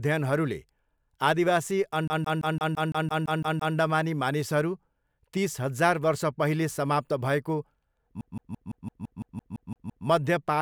अध्ययनहरूले आदिवासी अन्डमानी मानिसहरू तिस हजार वर्ष पहिले समाप्त भएको मध्य